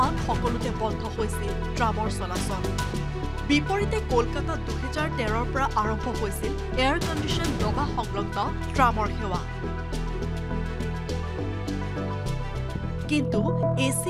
আন সকলোতে বন্ধ হৈছিল ট্ৰামৰ চলাচল বিপৰীতে কলকাতাত দুহেজাৰ তেৰৰ পৰা আৰম্ভ হৈছিল এয়াৰ কণ্ডিশ্যন দবা সংলগ্ন ট্ৰামৰ সেৱা किंतु एसी